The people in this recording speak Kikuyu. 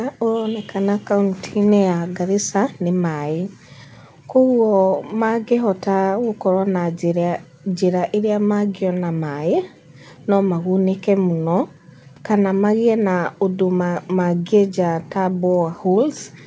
ũronekana kaũntĩ ya Garissa nĩ maaĩ. Kwoguo mangĩhota gũkorwo na njĩra ĩrĩa mangĩona maaĩ, no magunĩke mũno, kana magĩe na ũndũ mangĩenja ta boreholes,